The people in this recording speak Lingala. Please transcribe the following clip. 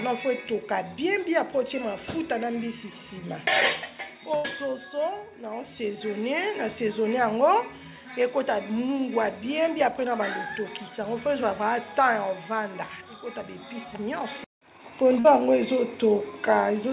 nofo etoka bien bien aprotie mafuta na mbisi nsima oyo oh, soso naosaisonnier na saisonnier yango ekota mungwa biembi apres na bandotokisa yango fo ezwa vraa temps ya ovanda ekota bepisi nyonso pondo yango ezotoka